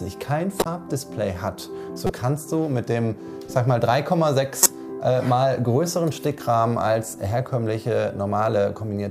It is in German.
kein Farbdisplay hat, so kannst du mit dem, sag mal 3,6 äh, mal größeren Stickrahmen als herkömmliche, normale, kombinierte